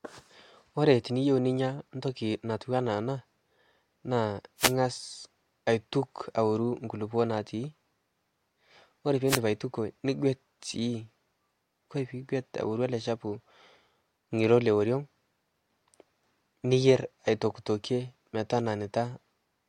kore tiniyeu ninya ntoki natuwanaa anaa naa ingaz aituk aworuu nkulipoo natii kore piindip aitukoo nigwet sii kore piigwet aworu alee chapuu ngiroo le oriong niyer aitoktokie metananitaa